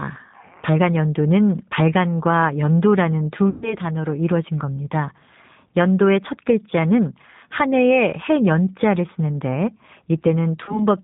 발간 연도는 발간과 연도라는 두 단어로 이루어진 겁니다. 연도의 첫 글자는 한 해의 해년자를 쓰는데 이때는 두음